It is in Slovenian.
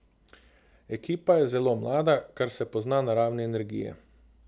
Ekipa je zelo mlada, kar se pozna na ravni energije.